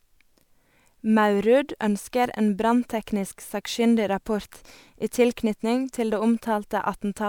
Maurud ønsker en brannteknisk sakkyndigrapport i tilknytning til det omtalte